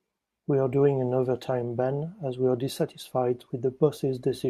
We are doing an overtime ban as we are dissatisfied with the boss'